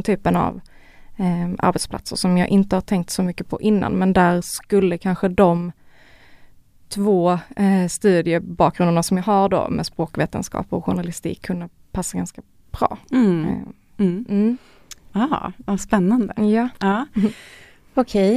typen av eh, arbetsplatser som jag inte har tänkt så mycket på innan, men där skulle kanske de två eh, studiebakgrunderna som jag har då med språkvetenskap och journalistik kunna passa ganska bra. Mm. Eh, mm. mm. Ah, vad spännande. Ja. Ah. Okej,